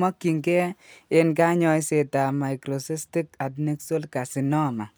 nekemokyinkee eng' kanyoiseet ab microcystic adnexal carcinnoma